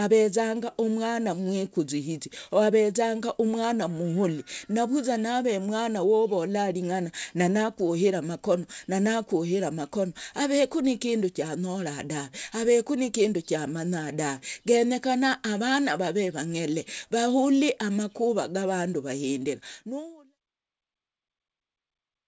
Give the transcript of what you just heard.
avezanga umwana mwikuziri, avezanga mwana mhuli navuza nave umwana wovola ring'ana nakwuhira makono na nakwuhira amakono aveku nikindu chanyora daave, aveku nikindu chamanya daave, genyekana avana vave wang'ele vahuli amakuva gavandu vahindira nihula rikuva ryumundu mhindira